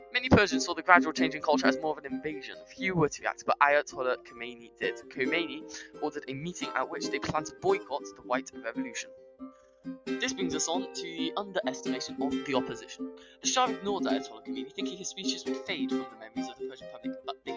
Many Persians saw the gradual change in culture as more of an invasion. Few were to react, but Ayatollah Khomeini did. Khomeini ordered a meeting at which they planned to boycott the White Revolution. This brings us on to the underestimation of the opposition. The Shah ignored the Ayatollah Khomeini, thinking his speeches would fade from the memories of the Persian public, but they